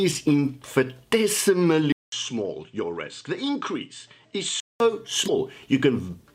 is infinitesimally small, your risk. The increase is so small, you can